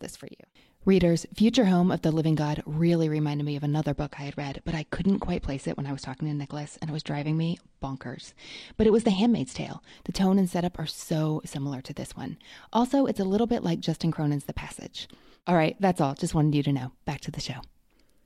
this for you. Readers, Future Home of the Living God really reminded me of another book I had read, but I couldn't quite place it when I was talking to Nicholas, and it was driving me bonkers. But it was The Handmaid's Tale. The tone and setup are so similar to this one. Also, it's a little bit like Justin Cronin's The Passage. All right, that's all. Just wanted you to know. Back to the show.